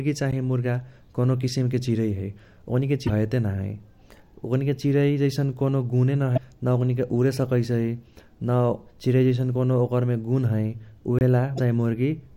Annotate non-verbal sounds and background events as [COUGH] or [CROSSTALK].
चाही मुर्गी कौनी किसिमके चिरई है। ओकनीके चिरई हैते नहइ । [NOISE] ओकनीके चिरई जैसन कौनो गुणे नहाई। न ओकनीके उरे सकैसई न चिरई जैसन कौनो ओकरमे गुण है। उहेला चाही मुर्गी